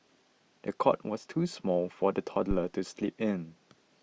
the cot was too small for the toddler to sleep in